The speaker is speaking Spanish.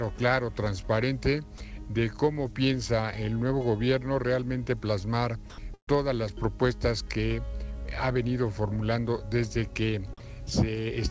claro, transparente de cómo piensa el nuevo gobierno realmente plasmar todas las propuestas que ha venido formulando desde que se